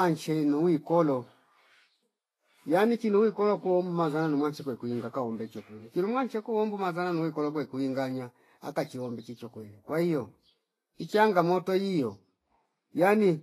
umwanche nuwi kolo yani chinowi kolo kuom mazana numwanche kweki ngaka hombeche kole kilumwa chekuombu mazana nowi kole kwekwi nganya akachombi chicho kweni kwa hio ichangamoto iyo yani